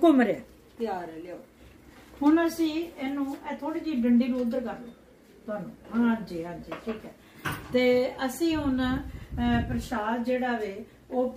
ਘੁੰਮ ਰਿਹਾ ਤਿਆਰ ਹੈ ਲਿਓ ਹੁਣ ਅਸੀਂ ਇਹਨੂੰ ਇਹ ਥੋੜੀ ਜੀ ਡੰਡੀ ਨੂੰ ਉਧਰ ਕਰ ਲਓ ਤੁਹਾਨੂੰ ਹਾਂਜੀ ਹਾਂਜੀ ਠੀਕ ਹੈ ਤੇ ਅਸੀਂ ਹੁਣ ਪ੍ਰਸ਼ਾਦ ਜਿਹੜਾ ਵੇ ਉਹ